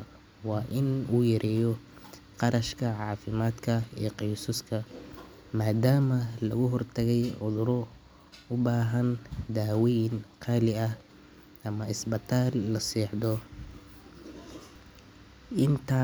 waa in uu yareeyo kharashka caafimaadka ee qoysaska, maadaama laga hortagay cudurro u baahan daawayn qaali ah ama isbitaal la seexdo. Intaa